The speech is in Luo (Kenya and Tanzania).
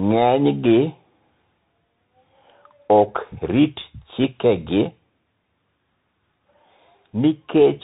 nge'nygi ok rit chikegi nikech